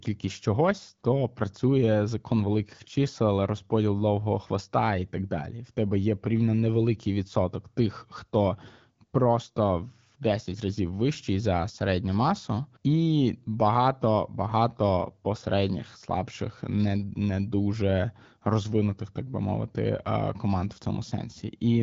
кількість чогось, то працює закон великих чисел, розподіл довгого хвоста і так далі. В тебе є порівняно невеликий відсоток тих, хто просто в. 10 разів вищий за середню масу, і багато багато посередніх, слабших, не не дуже розвинутих, так би мовити, е, команд в цьому сенсі. І